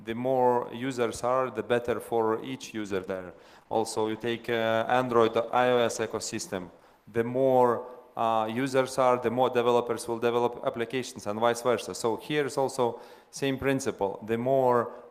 the more users are, the better for each user there. Also, you take Android, iOS ecosystem, the more uh, users are, the more developers will develop applications and vice versa. So here is also same principle. The more